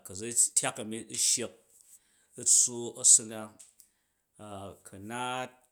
ku zu tyak a̱mi u̱ sshak u̱ tssu a̱ssu na ku n naat